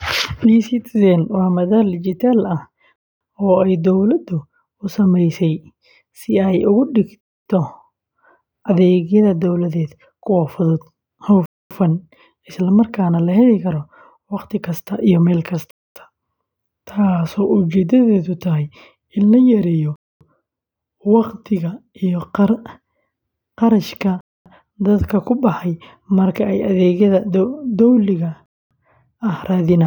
eCitizen waa madal dijitaal ah oo ay dawladdu u sameysay si ay uga dhigto adeegyada dowladeed kuwo fudud, hufan, isla markaana la heli karo waqti kasta iyo meel kasta, taasoo ujeedadeedu tahay in la yareeyo waqtiga iyo kharashka dadka ku baxa marka ay adeegyada dowliga ah raadinayaan.